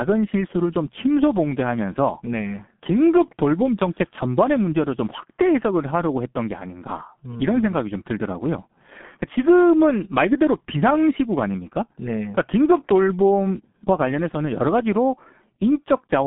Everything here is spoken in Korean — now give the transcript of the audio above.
작은 실수를 좀 침소봉대하면서 네. 긴급 돌봄 정책 전반의 문제로 좀 확대 해석을 하려고 했던 게 아닌가 음. 이런 생각이 좀 들더라고요. 그러니까 지금은 말 그대로 비상시국 아닙니까? 네. 그러니까 긴급 돌봄과 관련해서는 여러 가지로 인적